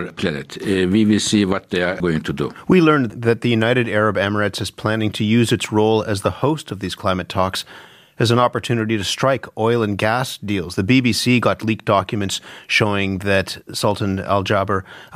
planet. Uh, we will see what they are going to do. We learned that the United Arab Emirates is planning to use its role as the host of these climate talks as an opportunity to strike oil and gas deals. The BBC got leaked documents showing that Sultan Al Jaber